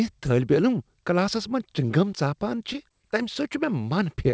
کینٛہہ طٲلب علم کلاسس منٛز چنٛگم ژاپان چھِ تمہ سۭتۍ چھ من